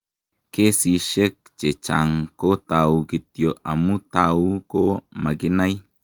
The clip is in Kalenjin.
Kesishek chechang' ko tau kityo, amu tau ko makinai.